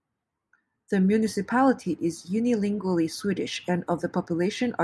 The municipality is unilingually Swedish and of the population are